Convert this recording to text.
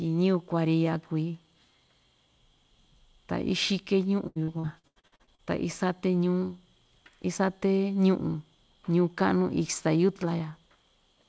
tyi ñɨvɨ kuariya kui ta ixike ñu'un yukuan ta isate ñuu, isate ñu'un ñuu ka'nu ixtayutla ya